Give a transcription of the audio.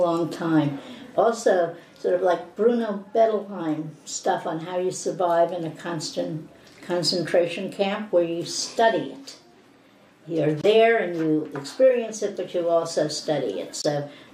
long time. Also, sort of like Bruno Bettelheim stuff on how you survive in a constant concentration camp where you study it. You're there and you experience it, but you also study it. So